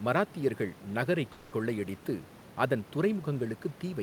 மராத்தியர்கள் நகரைக் கொள்ளையடித்து அதன் துறைமுகங்களுக்கு தீ